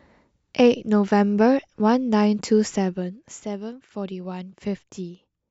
eight November one nine two seven seven forty one fifty